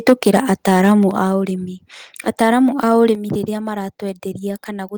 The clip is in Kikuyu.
kũhetũkĩra ataramu a ũrĩmi, ataramu a ũrĩmi rĩrĩa maratwenderia kana